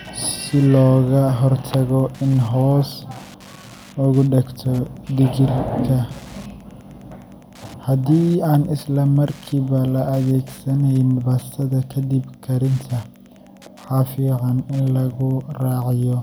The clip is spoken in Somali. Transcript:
si looga hortago inay hoos ugu dhegto digirta. Haddii aan isla markiiba la adeegsanayn baastada kadib karinta, waxaa fiican in lagu raaciyo